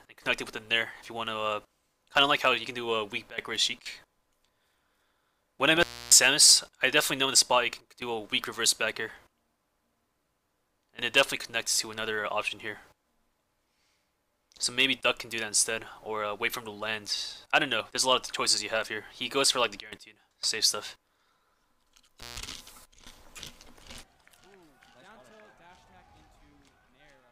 and connect it with the Nair if you want to. Uh, kind of like how you can do a weak back air Sheik. When I Samus, I definitely know in the spot you can do a weak reverse backer, And it definitely connects to another option here. So maybe Duck can do that instead, or uh, wait for him to land. I don't know, there's a lot of choices you have here. He goes for like the guaranteed safe stuff.